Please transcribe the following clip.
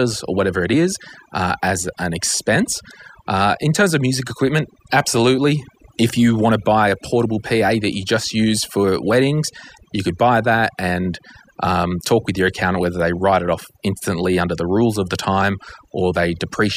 or whatever it is uh, as an expense. Uh, in terms of music equipment, absolutely. If you want to buy a portable PA that you just use for weddings, you could buy that and um, talk with your accountant whether they write it off instantly under the rules of the time or they depreciate